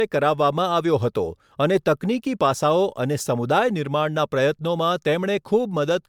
કરાવવામાં આવ્યો હતો અને તકનીકી પાસાઓ અને સમુદાય નિર્માણના પ્રયત્નોમાં તેમણે ખૂબ મદદ